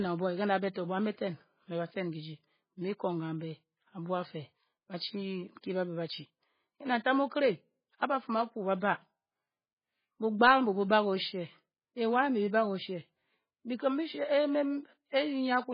nang obong kege na, be to buan be ten be ba tchen kijii, bi mung biko gambe abuo afe ba-chi nkii ba be ba-chi ke na, n tam okìrè a a-ba fian akwu bá bá bu gbal bu-buba ge oshie, kenwanghe mbi bia ge oshie, Bikim e jii nyi akwu